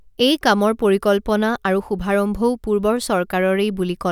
এই কামৰ পৰিকল্পনা আৰু শুভাৰম্ভও পূৰ্বৰ চৰকাৰৰেই বুলি